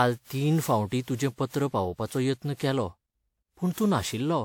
काल तीन फावटीं तुजें पत्र पावोवपाचो यत्न केलो, पूण तूं नाशिल्लो.